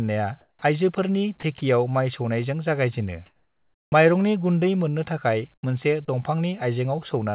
आइजोफोरनि धेकियाव माय सौनायजों जागायजेनो, मायरंनि गुन्दै मोननो थाखाय मोनसे दंफांनि आइजेंआव सौनानै।